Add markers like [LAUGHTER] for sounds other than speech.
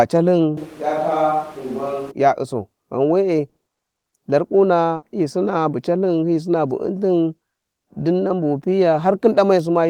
calthin ya ta thin gwan ya [NOISE] u`sau buu'nlthin, dinnan bu wu'piya, har khin damayasi ma